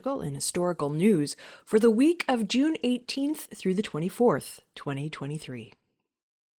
and historical news for the week of June 18th through the 24th, 2023.